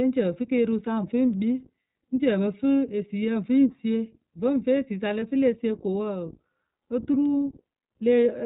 ŋ ci ǝ fǝ keeriwe sa ŋ fǝ ŋ kpii ŋ ci ǝ pǝ fǝ esi yǝ ŋ fǝ ŋ sie. Vǝŋ fǝ esiyǝ sa lǝ fǝ le sie ko wǝǝ oturu leh